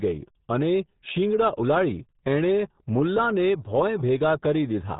ગઈ, અને, શિંગડાં ઉલાળી, એણે, મુલ્લાંને, ભોંયભેગા, કરી દીધા.